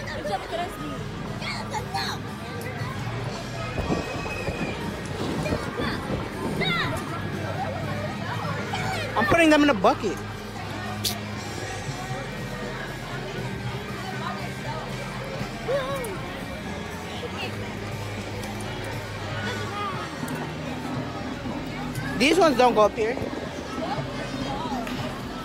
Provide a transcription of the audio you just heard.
putting them in a bucket. These ones don't go up here.